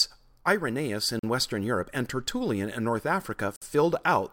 Irenaeus in Western Europe and Tertullian in North Africa filled out